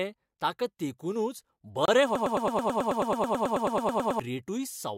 ताका तेंकूनच बरें रेटूय सवाय